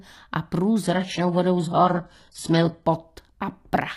a průzračnou vodou z hor smil pot a prach.